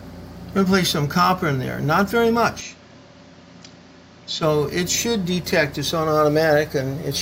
i going to place some copper in there. Not very much. So it should detect, it's on automatic, and it